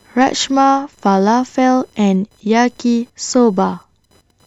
Rajma Falafel and Yaki Soba